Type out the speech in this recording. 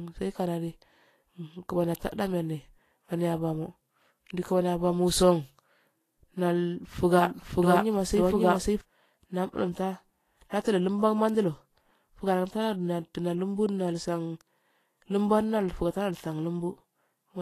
sai kanadi kimaniyatudanmundi, kimaniyabarron, ndi kimaniya bamoson nalfugado, uwungimma saifuga nanabulotaa natululambnandaulo fugalamtulo lalumlonlassan lumbbulansan lumbbo kimaniya